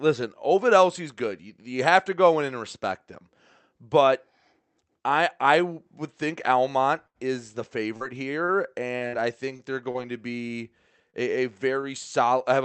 listen, Ovid Elsie's good. You, you have to go in and respect them. But I I would think Almont is the favorite here and I think they're going to be a, a very solid have